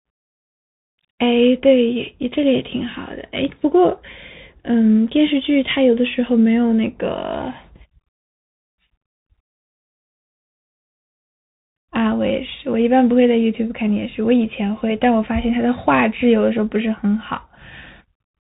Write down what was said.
哎，对，也也这个也挺好的，哎，不过，嗯，电视剧它有的时候没有那个啊，我也是，我一般不会在 YouTube 看电视，我以前会，但我发现它的画质有的时候不是很好。